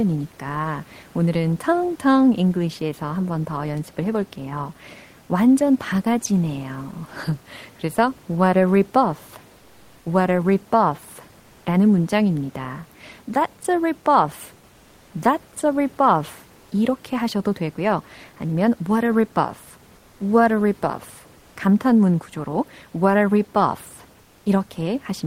표현이니까, 오늘은 텅텅 잉글리시에서 한번 더 연습을 해볼게요. 완전 바가지네요. 그래서, what a rebuff, what a rebuff 라는 문장입니다. That's a rebuff, that's a rebuff. 이렇게 하셔도 되고요. 아니면 what a rebuff, what a rebuff 감탄문 구조로 what a rebuff 이렇게 하시면